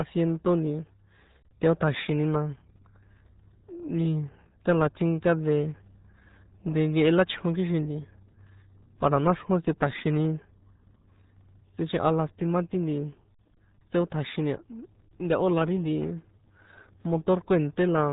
asiento nti teotjaxini na, nti ta la tjinka de, de nkehe lachjo kixin nti para naxrjo sitetaxini sicheha lastimar ti nti tseotjaxini a, ntaho la rí nti motor kuènṭé la